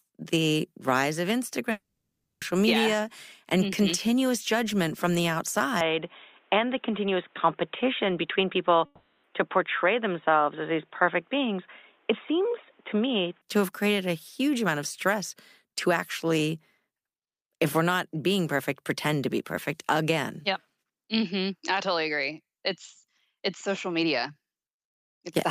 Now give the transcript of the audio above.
the rise of Instagram social media yeah. and mm-hmm. continuous judgment from the outside and the continuous competition between people to portray themselves as these perfect beings, it seems to me to have created a huge amount of stress to actually, if we're not being perfect, pretend to be perfect again. Yep. Mm-hmm. I totally agree. It's it's social media. It's yeah. the